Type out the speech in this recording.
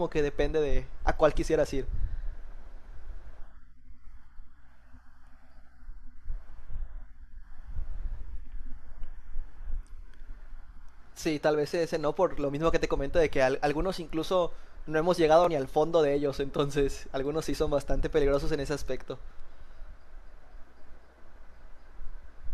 que depende de a cuál quisieras ir. Sí, tal vez ese no, por lo mismo que te comento de que al- algunos incluso no hemos llegado ni al fondo de ellos, entonces algunos sí son bastante peligrosos en ese aspecto.